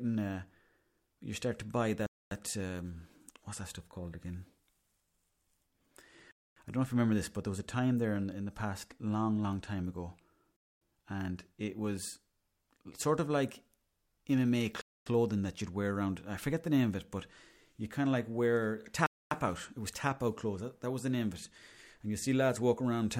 getting, uh, you start to buy that, um, what's that stuff called again? I don't know if you remember this, but there was a time there in, in the past, long, long time ago, and it was sort of like MMA clothing that you'd wear around. I forget the name of it, but you kind of like wear tap out. It was tap out clothes. That, that was the name of it. And you see lads walking around